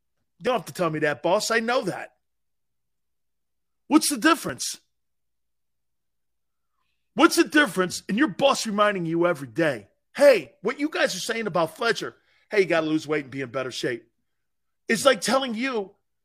You don't have to tell me that, boss. I know that. What's the difference? What's the difference in your boss reminding you every day, hey, what you guys are saying about Fletcher, hey, you got to lose weight and be in better shape? It's like telling you